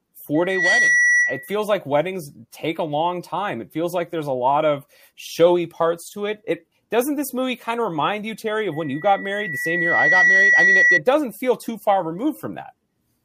four day wedding. It feels like weddings take a long time. It feels like there's a lot of showy parts to it. It doesn't this movie kind of remind you, Terry, of when you got married the same year I got married? I mean, it, it doesn't feel too far removed from that.